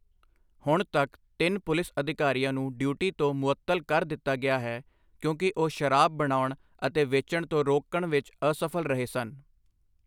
ਹੁਣ ਤੱਕ ਤਿੰਨ ਪੁਲਿਸ ਅਧਿਕਾਰੀਆਂ ਨੂੰ ਡਿਊਟੀ ਤੋਂ ਮੁਅੱਤਲ ਕਰ ਦਿੱਤਾ ਗਿਆ ਹੈ ਕਿਉਂਕਿ ਉਹ ਸ਼ਰਾਬ ਬਣਾਉਣ ਅਤੇ ਵੇਚਣ ਤੋਂ ਰੋਕਣ ਵਿੱਚ ਅਸਫ਼ਲ ਰਹੇ ਸਨ।